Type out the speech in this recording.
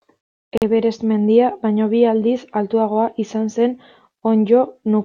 Everest mendia baino bi aldiz altuagoa izan zen onddo